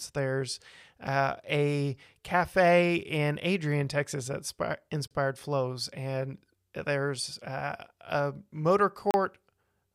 There's uh, a cafe in Adrian, Texas that spi- inspired Flo's. And there's uh, a motor court